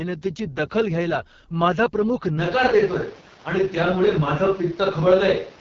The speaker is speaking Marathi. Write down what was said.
मेहनतीची दखल घ्यायला माझा प्रमुख नकार देतोय आणि त्यामुळे माझं पित्त खवळलंय.